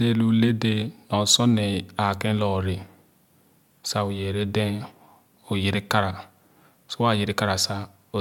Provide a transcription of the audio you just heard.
dee lu le dee or sor nee aaká lɔɔrecsa o yɛrɛdee yerekara sor waa yere kara sa o